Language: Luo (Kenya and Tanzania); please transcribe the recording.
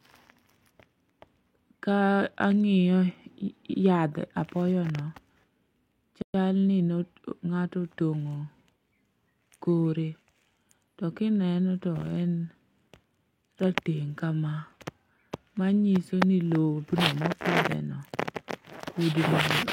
Ka ang'iyo yadh apoyono, chal ni ne ng'ato otong'o kore, to kineno to en rateng' kama, manyiso ni lowo kudni